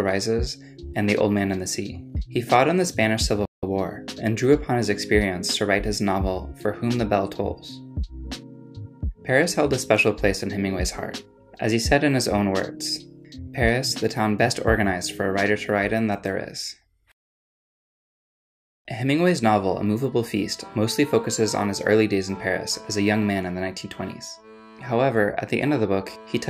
Rises, and The Old Man and the Sea. He fought in the Spanish Civil War and drew upon his experience to write his novel For Whom the Bell Tolls. Paris held a special place in Hemingway's heart. As he said in his own words, Paris, the town best organized for a writer to write in that there is. Hemingway's novel A Moveable Feast mostly focuses on his early days in Paris as a young man in the 1920s. However, at the end of the book, he